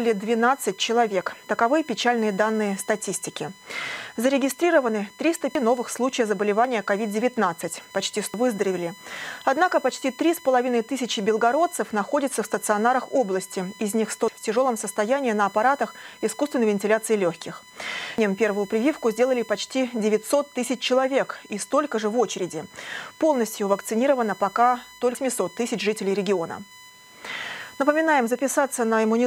12 человек. Таковы печальные данные статистики. Зарегистрированы 353 новых случая заболевания COVID-19. Почти столько выздоровели. Однако почти 3,5 тысячи белгородцев находятся в стационарах области. Из них 120 в тяжелом состоянии на аппаратах искусственной вентиляции легких. временем первую прививку сделали почти 900 тысяч человек и столько же в очереди. Полностью вакцинировано пока только 800 тысяч жителей региона. Напоминаем, записаться на